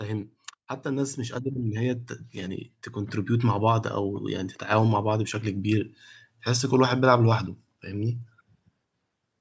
فاهم حتى الناس مش قادره ان هي ت- يعني تكونتريبيوت مع بعض او يعني تتعاون مع بعض بشكل كبير تحس كل واحد بيلعب لوحده فاهمني